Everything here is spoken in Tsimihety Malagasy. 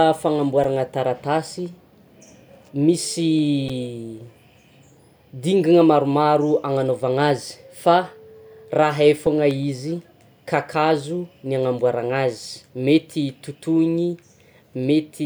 fanamboarana taratasy, misy dingana maromaro hagnanaovana azy fa raha hay faona izy kakazo ny hanamboarana azy, mety totoiny, mety